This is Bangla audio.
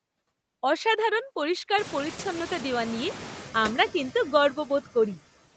অসাধারণ পরিষ্কার পরিচ্ছন্নতা দেওয়া নিয়ে আমরা কিন্তু গর্ববোধ করি।